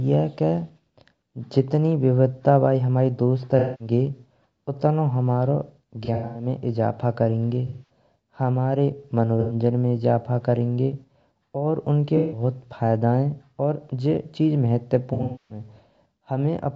है जितनी विविधता बए हमारे दोस्त रहेंगे उतना हमारा ज्ञान में इज़ाफ़ा करेंगे। हमारे मनोरंजन में इज़ाफ़ा करेंगे और उनके बहुत फायदे हैं। और ये चीज़ महत्वपूर्ण हैं हमें